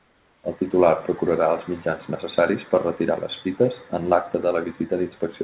El titular procurarà els mitjans necessaris per retirar les fites en l'acte de la visita d'inspecció